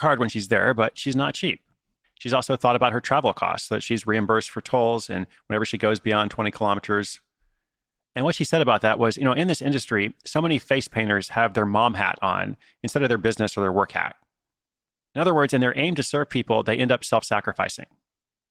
hard when she's there, but she's not cheap. She's also thought about her travel costs that she's reimbursed for tolls and whenever she goes beyond 20 kilometers. And what she said about that was, you know, in this industry, so many face painters have their mom hat on instead of their business or their work hat. In other words, in their aim to serve people, they end up self sacrificing.